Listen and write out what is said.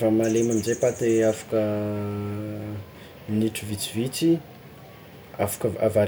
malemy aminjay paty afaka minitry vitsivitsy afaka avarigny